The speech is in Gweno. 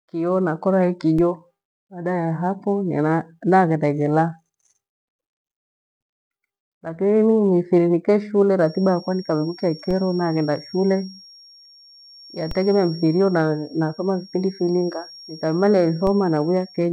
kio nakora ha kijo baada ya hapo naghenda ighelaa lakini mifirilike shule ratiba yakwa nikamivukia ikero naghenda shule yategemea mifin yo na nathoma vipindi vilinga nikaami malia ithoma navivia kenyi